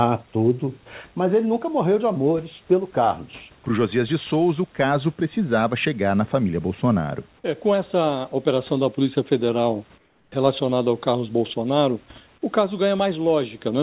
tudo. Mas ele nunca morreu de amores pelo Carlos. Para o Josias de Souza, o caso precisava chegar na família Bolsonaro. É, com essa operação da Polícia Federal relacionada ao Carlos Bolsonaro, o caso ganha mais lógica, não né?